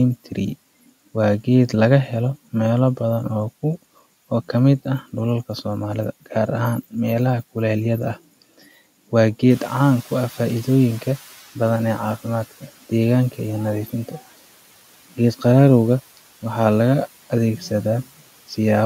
neem tree waa geed laga helo meelo badan oo ka mid ah dhulka Soomaalida, gaar ahaan meelaha kuleylaha ah. Waa geed caan ku ah faa’iidooyin ka badan oo caafimaad, deegaan iyo nadiifinba leh. geed qararowga waxaa loo adeegsadaa siyaabo